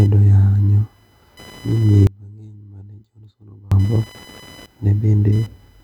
omedo yanyo ni nyiri obambo ne bende